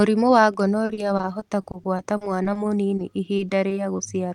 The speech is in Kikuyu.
Mũrimũ wa gonorrhea wahota kũgwata mwana mũnini ihinda rĩa gũciarwo